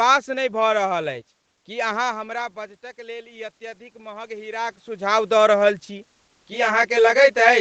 विश्वास नहि भऽ रहल अछि कि अहाँ हमरा बजटक लेल ई अत्यधिक महग हीराक सुझाव दऽ रहल छी! कि अहाँकेँ लगैत अछि